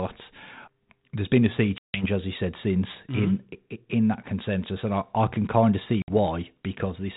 got. There's been a sea change, as you said, since mm-hmm. in in that consensus, and I, I can kind of see why because this